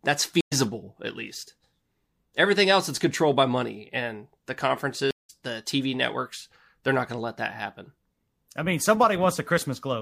that's feasible at least. Everything else is controlled by money and the conferences, the TV networks, they're not going to let that happen. I mean, somebody wants a Christmas globe.